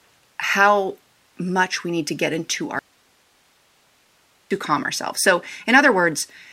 how much we need to get into our to calm ourselves. So, in other words,